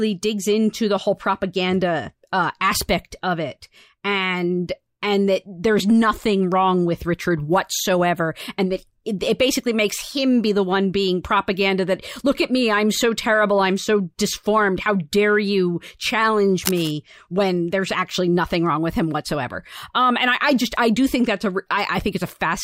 digs into the whole propaganda uh, aspect of it, and and that there's nothing wrong with Richard whatsoever, and that it, it, basically makes him be the one being propaganda that, look at me, I'm so terrible, I'm so disformed, how dare you challenge me when there's actually nothing wrong with him whatsoever. Um, and I, I, just, I do think that's a, I, I think it's a